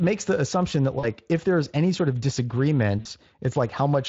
makes the assumption that like if there is any sort of disagreement, it's like how much